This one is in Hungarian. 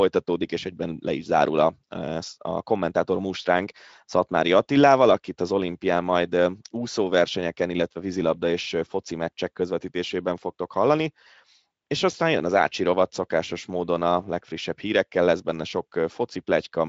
folytatódik, és egyben le is zárul a, eh, a kommentátor mustránk Szatmári Attilával, akit az olimpián majd úszóversenyeken, illetve vízilabda és foci meccsek közvetítésében fogtok hallani. És aztán jön az Ácsi rovat szokásos módon a legfrissebb hírekkel, lesz benne sok foci plegyka,